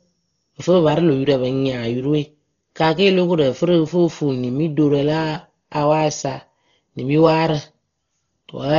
pɨ fɨ pɨ parɨ lö yurǝ pɨŋ nyaa yurǝ we kaa ke o lóo koru ǝ fɨ rɨ ǝ fɨ o fuu nimiɖorǝ la awaasa nimiwaarǝ wǝ́